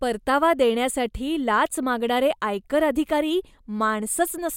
परतावा देण्यासाठी लाच मागणारे आयकर अधिकारी माणसंच